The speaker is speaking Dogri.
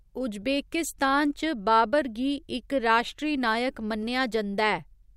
उज्बेकिस्तान च बाबर गी इक राश्ट्री नायक मन्नेआ जंदा ऐ।